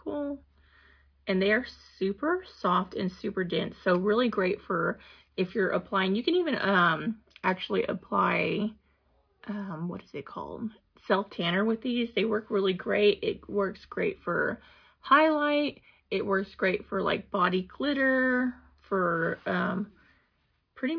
cool and they are super soft and super dense. So really great for if you're applying. You can even um, actually apply, um, what is it called? Self-tanner with these. They work really great. It works great for highlight. It works great for like body glitter, for um, pretty